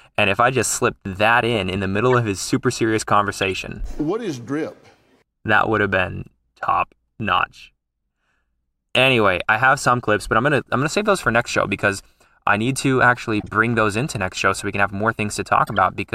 and if I just slipped that in in the middle of his super serious conversation, what is drip? That would have been top notch. Anyway, I have some clips, but I'm gonna I'm gonna save those for next show because I need to actually bring those into next show so we can have more things to talk about because